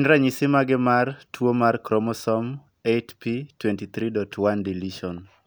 ranyisi mage mar tuo mar Chromosome 8p23.1 deletion?